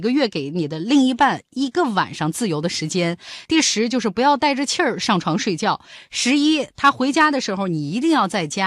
个月给你的另一半一个晚上自由的时间。第十，就是不要带着气儿上床睡觉。十一，他回家的时候你一定要在家。